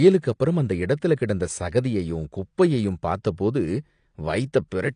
புயலுக்கு அப்பறம் அந்த இடத்துல கிடந்த சகதியையும் குப்பையையும் பாத்தபோது வயித்தை